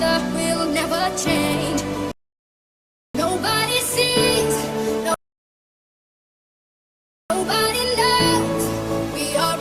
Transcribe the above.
together will never change.